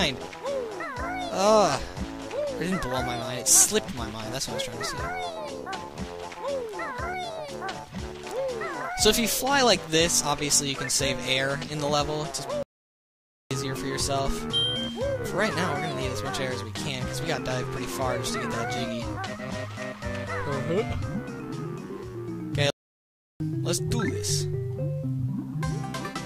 Ugh. It didn't blow my mind. It slipped my mind. That's what I was trying to say. So if you fly like this, obviously you can save air in the level. It just easier for yourself. For right now, we're going to need as much air as we can, because we got to dive pretty far just to get that jiggy. Uh-huh. Okay, Let's do this.